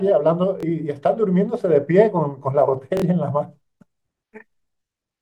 hablando y, y están durmiéndose de pie con, con la botella en la mano.